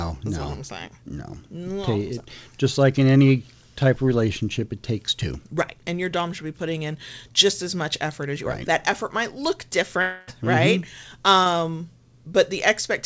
no. I'm saying. No. no okay, it, just like in any type of relationship it takes two. Right. And your dom should be putting in just as much effort as you are. Right. That effort might look different, mm-hmm. right? Um but the expectation